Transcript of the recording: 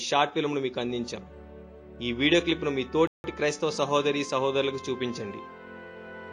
short ఫిల్మ్ను మీకు అందించాం ఈ video క్లిప్ను మీ తోటి క్రైస్తవ సహోదరి సహోదరులకు చూపించండి